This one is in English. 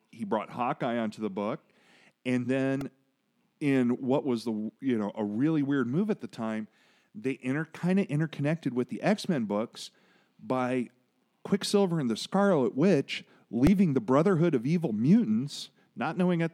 he brought Hawkeye onto the book, and then in what was the you know a really weird move at the time, they inter kind of interconnected with the X Men books by Quicksilver and the Scarlet Witch leaving the Brotherhood of Evil Mutants, not knowing at